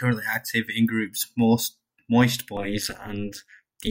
currently active in the groups Moistboyz, The